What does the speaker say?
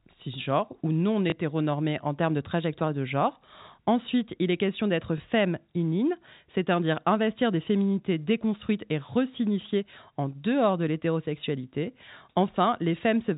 cisgenre ou non hétéronormé en termes de trajectoire de genre. Ensuite, il est question d'être femme in, c'est-à-dire investir des féminités déconstruites et resignifiées en dehors de l'hétérosexualité. Enfin, les femmes se